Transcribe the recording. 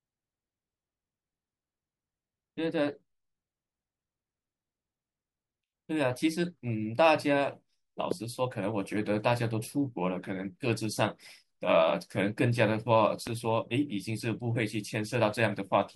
因为对，对啊，其实嗯，大家老实说，可能我觉得大家都出国了，可能各自上，呃，可能更加的话是说，诶，已经是不会去牵涉到这样的话题